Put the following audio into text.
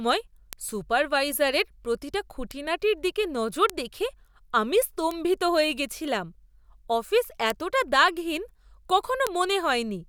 সময় সুপারভাইজারের প্রতিটা খুঁটিনাটির দিকে নজর দেখে আমি স্তম্ভিত হয়ে গেছিলাম। অফিস এতটা দাগহীন কখনো মনে হয়নি!